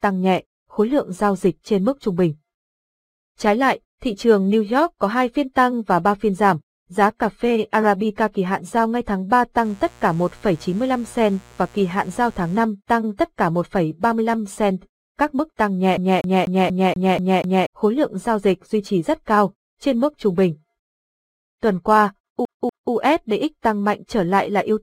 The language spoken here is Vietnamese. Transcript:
tăng nhẹ, khối lượng giao dịch trên mức trung bình. Trái lại, thị trường New York có hai phiên tăng và 3 phiên giảm. Giá cà phê Arabica kỳ hạn giao ngay tháng 3 tăng tất cả 1,95 cent và kỳ hạn giao tháng 5 tăng tất cả 1,35 cent. Các mức tăng nhẹ, khối lượng giao dịch duy trì rất cao, trên mức trung bình. Tuần qua, USDX tăng mạnh trở lại là yếu